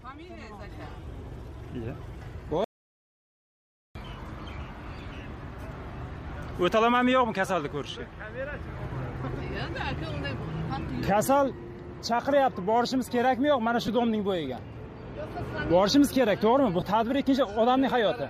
familiyangiz aka boring o'ta yo'qmi kasalni ko'rishga kasal chaqiryapti borishimiz kerakmi yo'q mana shu domning bo'yiga borishimiz kerak to'g'rimi bu tadbir ikkinchi odamning hayoti